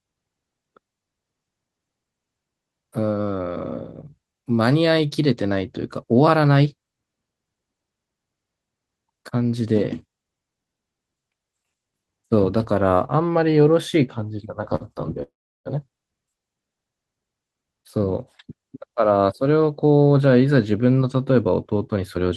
うーん、間に合いきれてないというか、終わらない感じで、そう、だからあんまりよろしい感じじゃなかったんだよね。そう。だから、それをこう、じゃあ、いざ自分の、例えば弟にそれを